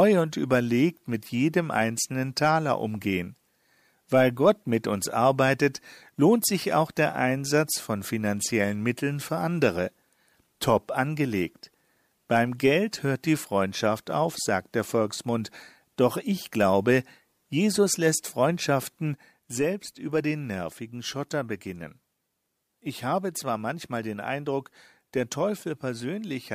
und überlegt mit jedem einzelnen Taler umgehen. Weil Gott mit uns arbeitet, lohnt sich auch der Einsatz von finanziellen Mitteln für andere. Top angelegt. Beim Geld hört die Freundschaft auf, sagt der Volksmund, doch ich glaube, Jesus lässt Freundschaften selbst über den nervigen Schotter beginnen. Ich habe zwar manchmal den Eindruck, der Teufel persönlich